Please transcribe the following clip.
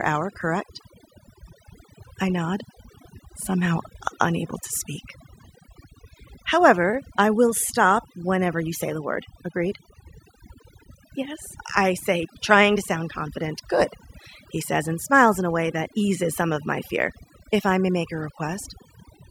hour, correct? I nod, somehow unable to speak. However, I will stop whenever you say the word. Agreed? Yes. I say, trying to sound confident. Good. He says and smiles in a way that eases some of my fear. If I may make a request?